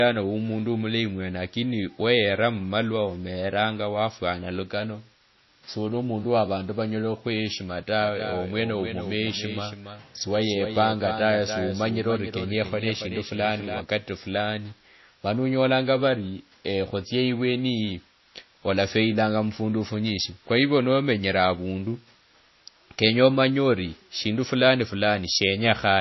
mundu mulayi mwene lakini weyeraa tsa mumalwa omelanga wafwana lukano sili omundu wa vandu vanyela khuwa heshima taa ewe mwene ovulakho heshima siweyepanga tawe siumanyile kenye ekholee shindu fulani wakati fulani mani onyalanga varii khutsia ivyenu eii alafailanga mufundu fulani kw hivyo nomenyile avandu kenye omanye ori shindu fulani shenyekhane